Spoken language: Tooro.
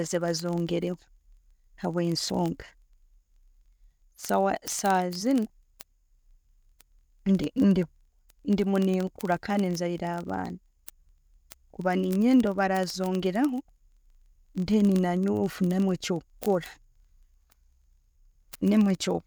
bazongereho abwensonga saha zinu ndimu nenkura kandi nzaire abaana kuba nenyenda kuba neyenda barazongeraho, then nanyowe nfunemu